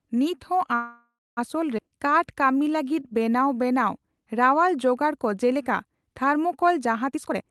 ᱱᱤᱛᱦᱚᱸ ᱟᱥᱚᱞᱨᱮ ᱠᱟᱴᱷ ᱠᱟᱹᱢᱤ ᱞᱟᱹᱜᱤᱫ ᱵᱮᱱᱟᱣ ᱵᱮᱱᱟᱣ, ᱨᱟᱣᱟᱞ ᱡᱚᱜᱟᱲ ᱠᱚ ᱡᱮᱞᱮᱠᱟ ᱛᱷᱟᱨᱢᱚᱠᱚᱞ ᱡᱟᱦᱟᱸᱛᱤᱥ ᱠᱚᱨᱮ